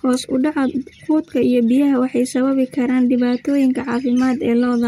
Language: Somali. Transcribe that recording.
Hoos u dhaca quudka iyo biyuhu waxay sababi karaan dhibaatooyin caafimaad oo lo'da.